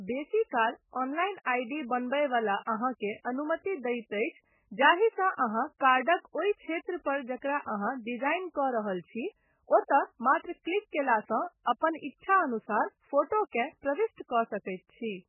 बेसीकाल, online ID. बनबय वला अहाँकें अनुमति दैत अछि जाहिसँ अहाँ कार्डक ओहि क्षेत्र पर जकरा अहाँ डिजाईन कऽ रहल छी ओतय मात्र क्लिक कयलासँ अपन ईच्छानुसार फोटोकेँ प्रविष्ट कऽ सकैत छी।